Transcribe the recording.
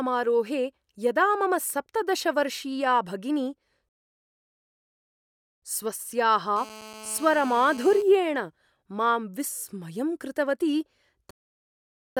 यदा मम सप्तदश वर्षीया भगिनी स्वस्याः स्वरमाधुर्येण मां विस्मयं कृतवती